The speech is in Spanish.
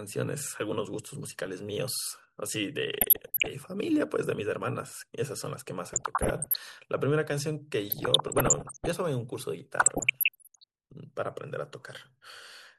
canciones, algunos gustos musicales míos, así de, de familia, pues de mis hermanas. Esas son las que más sé tocar. La primera canción que yo, pero bueno, yo estaba en un curso de guitarra mm, para aprender a tocar.